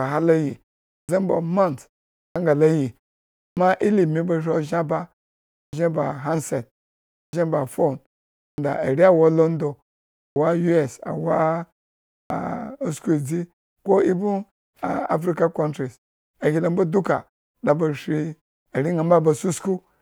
aze mbo month, nga layi amma lilmi ba shri ozhen aba. ozhen bahandset, ozhenba phone, wand are lawo london, awo u. S, awoo usku edzi aven ko africa countreis ahi mbo duka la shri are ñaa mbo aba susku,